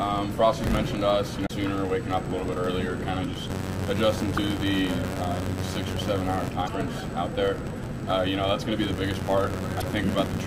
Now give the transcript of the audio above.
um, Frosty's mentioned us, you sooner, waking up a little bit earlier, kind of just adjusting to the uh, six or seven hour time difference out there. Uh, you know, that's going to be the biggest part, I think, about the